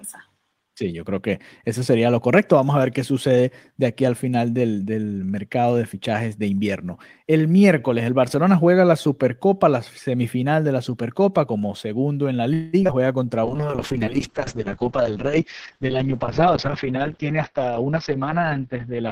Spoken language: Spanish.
defensa. Sí, yo creo que eso sería lo correcto. Vamos a ver qué sucede de aquí al final del, mercado de fichajes de invierno. El miércoles el Barcelona juega la Supercopa, la semifinal de la Supercopa como segundo en la liga, juega contra uno de los finalistas de la Copa del Rey del año pasado. Esa final tiene hasta una semana antes de la